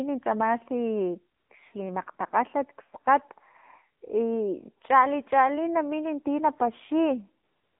tsamalhi xli makgtakgalhit xskatn i chali chali namin tina paxi